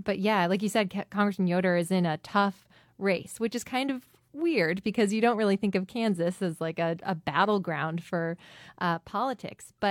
but yeah, like you said, Congressman Yoder is in a tough race, which is kind of weird because you don't really think of Kansas as like a, a battleground for uh, politics.